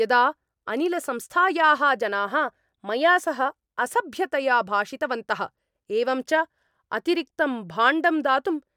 यदा अनिलसंस्थायाः जनाः मया सह असभ्यतया भाषितवन्तः । एवं च अतिरिक्तं भाण्डं दातुं